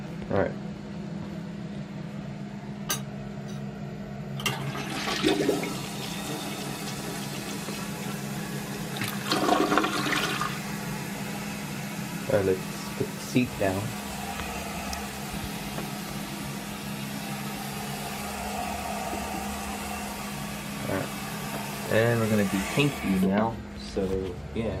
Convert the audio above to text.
Alright. Thank you. Alright, let's put the seat down. Alright. And we're gonna do paint view now. So yeah.